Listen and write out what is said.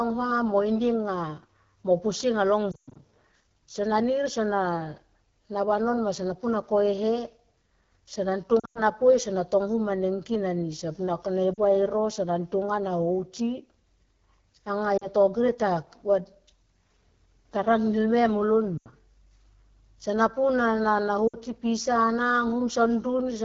long huam mo inie nga mo posie anga lo nghum. Sona nir na vanon ma sona pu mo ko e he sona tonga na poi na tong hum ma ne ngkin ani. Sapo na nebu ai ero sona ntonga na hoti anga to gere ta rang nel me molon sana puna hoti pisa na nghum si rdun